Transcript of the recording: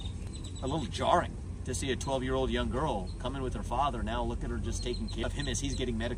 a little jarring to see a 12 year old young girl coming with her father. Now look at her just taking care of him as he's getting medical